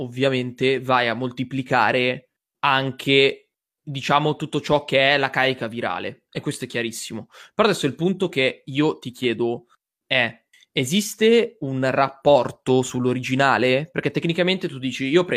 ovviamente vai a moltiplicare anche diciamo tutto ciò che è la carica virale e questo è chiarissimo. Però adesso il punto che io ti chiedo è esiste un rapporto sull'originale? Perché tecnicamente tu dici io